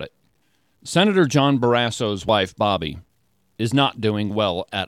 it. Senator John Barrasso's wife, Bobbi, is not doing well at